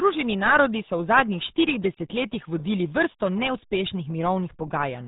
Združeni narodi so v zadnjih štirih desetletjih vodili vrsto neuspešnih mirovnih pogajanj.